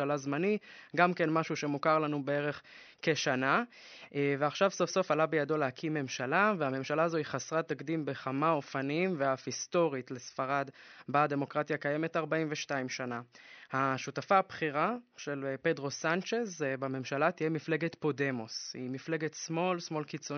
זמני, גם כן משהו שמוכר לנו בערך כשנה. אה, ועכשיו סוף סוף עלה בידו להקים ממשלה, והממשלה הזו היא חסרת תקדים בכמה אופנים, ואף היסטורית לספרד, בה הדמוקרטיה קיימת 42 שנה. השותפה הבכירה של אה, פדרו סנצ'ז בממשלה תהיה מפלגת... מפלגת פודמוס. היא מפלגת שמאל, שמאל קיצוני,